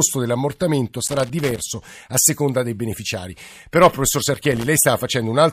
costo dell'ammortamento sarà diverso a seconda dei beneficiari. Però, professor Sarchielli, lei stava facendo un altro